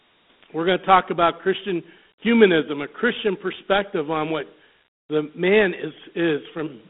We're going to talk about Christian humanism, a Christian perspective on what the man is, is from